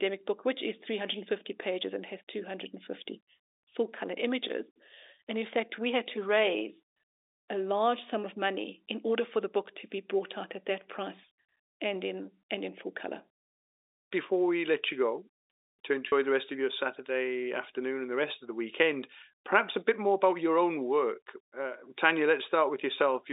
academic book, which is 350 pages and has 250 full color images. And in fact, we had to raise a large sum of money in order for the book to be brought out at that price and in and in full color. Before we let you go to enjoy the rest of your Saturday afternoon and the rest of the weekend, perhaps a bit more about your own work. Uh, Tanya, let's start with yourself.